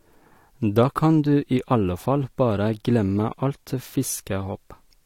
Da kan du i alle fall bare glemme alt fiskehåp.